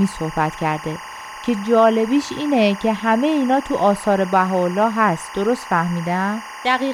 صحبت کرده که جالبیش اینه که همه اینا تو آثار بهاءالله هست درست فهمیدم دقیقا